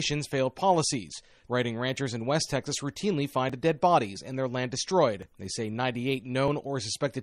failed policies. Writing ranchers in West Texas routinely find dead bodies and their land destroyed. They say 98 known or suspected